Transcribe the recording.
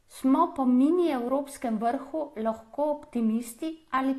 Smo po mini evropskem vrhu lahko optimisti ali